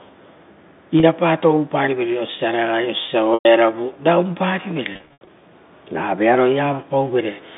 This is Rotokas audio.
irapaato uvuparivere ososa oearo vu ra vearo aia ava pauvere,